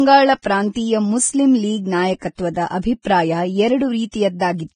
ಬಂಗಾಳ ಪ್ರಾಂತೀಯ Muslim League ನಾಯಕತ್ವದ ಅಭಿಪ್ರಾಯ ಎರಡು ರೀತಿಯದ್ದಾಗಿತ್ತು.